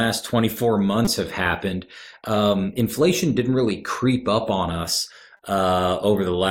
last 24 months have happened, um, inflation didn't really creep up on us uh, over the